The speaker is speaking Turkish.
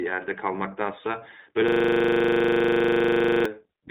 yerde kalmaktansa böyle bir